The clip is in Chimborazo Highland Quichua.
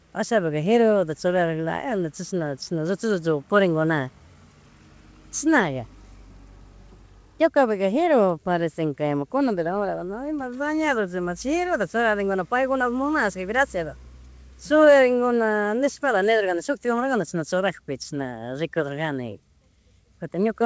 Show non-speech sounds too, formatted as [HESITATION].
Jirutada churarik layayata chashan chasna lluchullallachu purinkuna, chishna. [HESITATION] Ñukapika jiro parecenka ima kunaka [UNINTELLIGIBLE] ka wambrakunan na ima dañador ima giruta churarinkuna paikuna munashka graciata [NOISE] churarinkuna [HESITATION] neshpala nedorkuna shuntik wambrakuna chishna churakpi chishna rikudur kani kutin ñuka